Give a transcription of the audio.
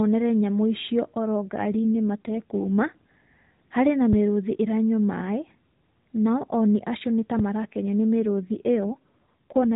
monere nyamũ icio oro ngari-inĩ ona matekuma. Harĩ na mĩrũthi ĩranyua maĩ no oni acio nĩmarakenio nĩ mĩrũthi ĩyo kuona